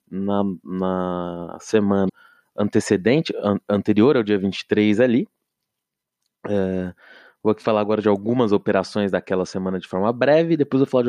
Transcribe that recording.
na, na semana antecedente, an, anterior ao dia 23 ali. Uh, vou aqui falar agora de algumas operações daquela semana de forma breve, e depois vou falar de